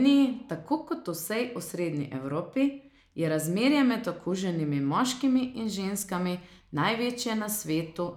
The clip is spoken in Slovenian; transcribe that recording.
tako kot v vsej osrednji Evropi, je razmerje med okuženimi moškimi in ženskami največje na svetu,